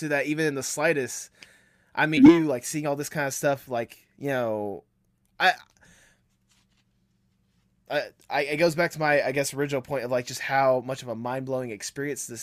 to that even in the slightest. I mean, you, like seeing all this kind of stuff, like you know, I, I, I it goes back to my I guess original point of like just how much of a mind blowing experience this